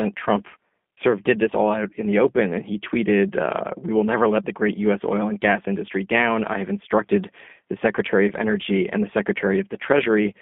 Trump sort of did this all out in the open. And he tweeted, uh, We will never let the great U.S. oil and gas industry down. I have instructed the Secretary of Energy and the Secretary of the Treasury